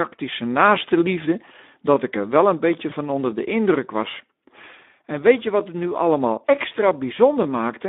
praktische naaste liefde dat ik er wel een beetje van onder de indruk was. En weet je wat het nu allemaal extra bijzonder maakte?